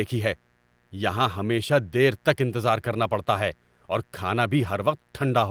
دیکھی ہے۔ یہاں ہمیشہ دیر تک انتظار کرنا پڑتا ہے اور کھانا بھی ہر وقت ٹھنڈا